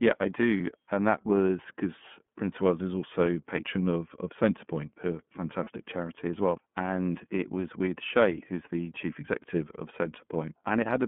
Yeah, I do. And that was because Prince of Wales is also patron of, of Centrepoint, a fantastic charity as well. And it was with Seyi, who's the chief executive of Centrepoint. And it had a